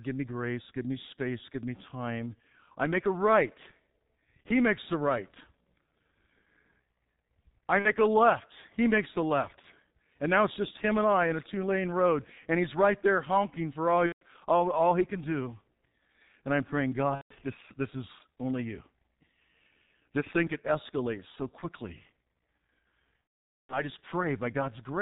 give me grace, give me space, give me time. I make a right. He makes a right. I make a left. He makes a left. And now it's just him and I in a two lane road, and he's right there honking for all, all, all he can do. And I'm praying, God, this, this is only you. This thing could escalate so quickly. just pray by God's